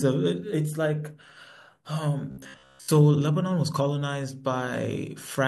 a it- it's like um so Lebanon was colonized by France